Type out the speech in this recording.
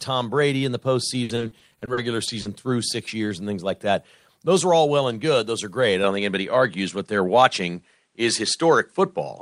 Tom Brady in the postseason and regular season through six years and things like that. Those are all well and good. Those are great. I don't think anybody argues what they're watching is historic football. I,